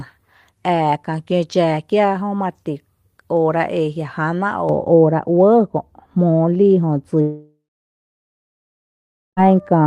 ⱥⱥ kⱥⱥ kiǿ dxaa kiáa jö emare ti óora eajia’ jána o óora uɇɇ kö’ jmóo lii jö dsii án kⱥⱥ rekó’